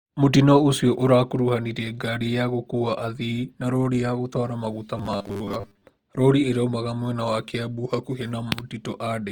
Mũtino ũcio ũrakuruhanirie wa ngari ya gũkua athii na lori ya gũtwara magũta makũruga Lori ĩraumaga mwena wa kĩambu hakuhĩ na mtito ande